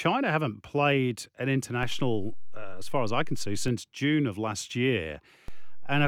China haven't played an international, uh, as far as I can see, since June of last year. And of